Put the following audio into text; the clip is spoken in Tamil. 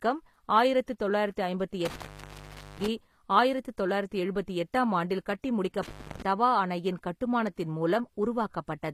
ஆயிரத்து தொள்ளாயிரத்தி ஐம்பத்தி ஆயிரத்தி தொள்ளாயிரத்தி எழுபத்தி எட்டாம் ஆண்டில் கட்டி முடிக்கப்பட்ட தவா அணையின் கட்டுமானத்தின் மூலம் உருவாக்கப்பட்டது.